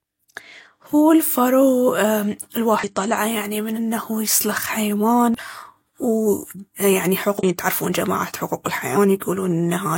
هو الفرو الواحد يطلعه يعني من ان هو يسلخ حيوان، ويعني حقوق تعرفون جماعة حقوق الحيوان يقولون ان هذا